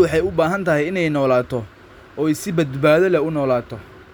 waxay u baahan tahay inay noolaato oo ay si badbaado leh u noolaato.